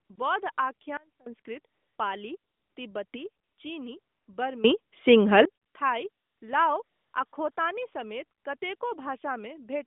बौद्ध आख्यान संस्कृत, पाली, तिब्बती, चीनी, बर्मी, सिंहल, थाई, लाओ आ खोतानी समेत कतेको भाषामे